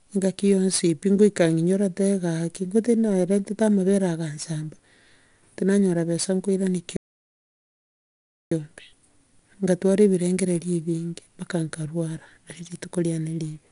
engaki yonsi pi nkoika ng'inyorete gaki, ngote naerentete amabere agasamba, tinanyora besa nkiorania kiombe. Nkatwara ebirengerio ebinge, mpaka nkarwara, nari rituko riane ribe